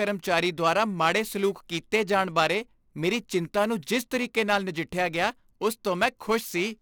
ਕਰਮਚਾਰੀ ਦੁਆਰਾ ਮਾੜੇ ਸਲੂਕ ਕੀਤੇ ਜਾਣ ਬਾਰੇ ਮੇਰੀ ਚਿੰਤਾ ਨੂੰ ਜਿਸ ਤਰੀਕੇ ਨਾਲ ਨਜਿੱਠਿਆ ਗਿਆ ਉਸ ਤੋਂ ਮੈਂ ਖੁਸ਼ ਸੀ।